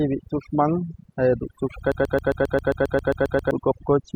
je'e bi'i t'suxk mankë jedun t'suxkatyë dun kopkotyë